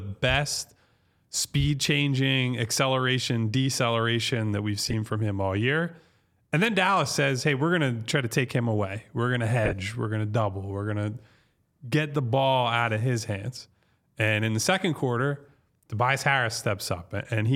best speed changing, acceleration, deceleration that we've seen from him all year. And then Dallas says, hey, we're going to try to take him away. We're going to hedge. We're going to double. We're going to get the ball out of his hands. And in the second quarter, Tobias Harris steps up and he